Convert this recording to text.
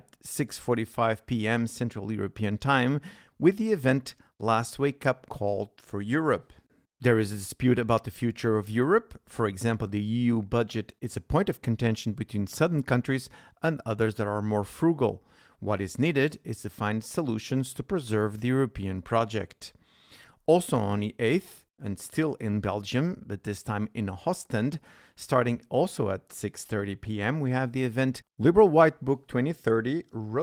6:45 p.m. Central European Time with the event Last Wake Up Call for Europe. There is a dispute about the future of Europe. For example, the EU budget is a point of contention between southern countries and others that are more frugal. What is needed is to find solutions to preserve the European project. Also on the 8th, and still in Belgium, but this time in Ostend, starting also at 6:30 p.m., we have the event Liberal White Book 2030